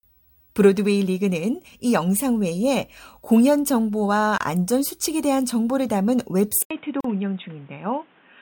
브로드웨이 리그는 이 영상 외에 공연 정보와 안전 수칙에 대한 정보를 담은 웹사이트도 운영 중인데요.